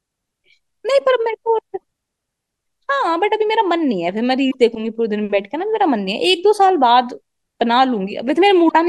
नहीं पर मेरे को हाँ बट अभी मेरा मन नहीं है फिर मैं रील्स देखूंगी पूरे दिन बैठ के ना मेरा मन नहीं है एक दो साल बाद बना लूंगी अभी तो मेरे मूड पता नहीं